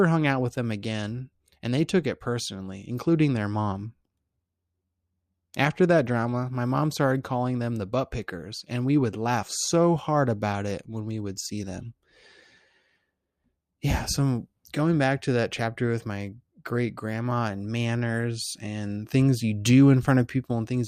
hung out with them again, and they took it personally, including their mom. After that drama, my mom started calling them the butt pickers, and we would laugh so hard about it when we would see them. Yeah, so going back to that chapter with my great grandma and manners and things you do in front of people and things